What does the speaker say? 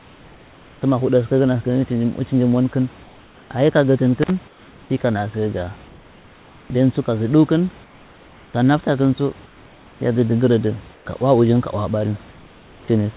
sɚ mahuɗa sɨkɚgɚn hɨch ni monkɨn ahi ka gɚtɨnkin hi ka haha sɚ gaa nden tsu ka zuɗukɨn ka naftakɨn tsu hiya dzɨ dɨ gɨrdɨ ka waha ujiung ka waha ɓariung hɨch ni